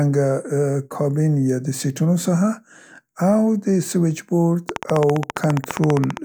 کابین یا د سيټونه ساحه او د سویچ بورد او کنترول،